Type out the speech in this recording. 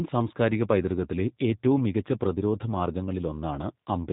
സാംസ്കാരിക പൈതൃകത്തിലെ ഏറ്റവും മികച്ച പ്രതിരോധ മാർഗങ്ങളിലൊന്നാണ് അമ്പെയ്ത്ത്.